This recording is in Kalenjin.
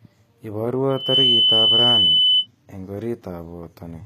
Iborwo tarikab raini eng orit ab botoni